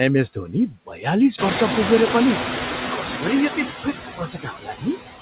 MS Dhoni बयालिस वर्ष पुगेर पनि कसरी यति फिट बसेका होलान् नि!